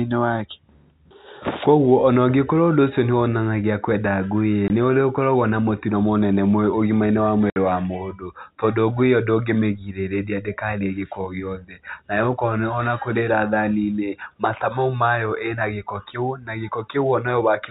wake? Kũguo, ona ũngĩkorwo ũndũ ũcio nĩ wonanagia kwenda ngui ĩĩ, nĩ ũkoragwo na mũtino mũnene ũgima-inĩ wa mwĩrĩ wa mũndũ, tondũ ngui ĩyo ndũngĩmĩgirĩrĩa ndĩkarĩe gĩko o gĩothe. Na ũkona ona kũrĩra thani ĩĩ, mata mau mayo ĩna gĩko kĩu, na gĩko kĩu ona